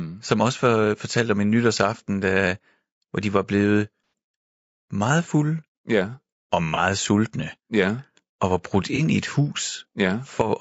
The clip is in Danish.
mm. som også for, fortalte om en nytårsaften, der, hvor de var blevet meget fulde. Ja og meget sultne, ja. og var brudt ind i et hus ja. for